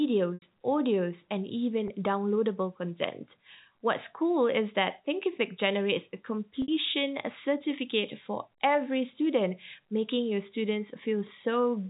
videos, audios, and even downloadable content. What's cool is that Thinkific generates a completion certificate for every student, making your students feel so